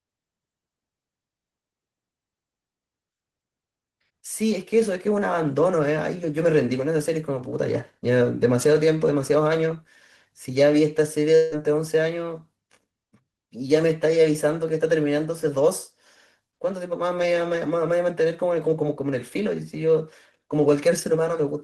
Sí, es que eso, es que es un abandono, eh, ahí yo, yo me rendí con esa serie, es como puta, ya, ya demasiado tiempo, demasiados años, si ya vi esta serie durante once años Y ya me estáis avisando que está terminándose dos. ¿Cuánto tiempo más me, voy a me- me voy a mantener como en, como, como- como en el filo? Y si yo, como cualquier ser humano, me gustan